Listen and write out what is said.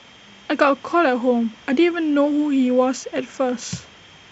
I got A call at home I didn't even know who he was at first